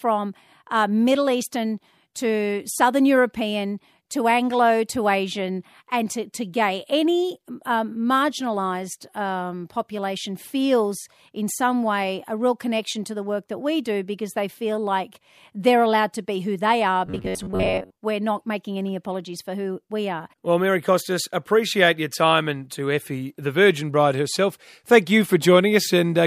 from uh, Middle Eastern to Southern European to Anglo, to Asian, and to, to gay. Any um, marginalized um, population feels in some way a real connection to the work that we do because they feel like they're allowed to be who they are hmm. because mm. we're, we're not making any apologies for who we are. Well, Mary Coustas, appreciate your time and to Effie, the Virgin Bride herself, thank you for joining us and uh,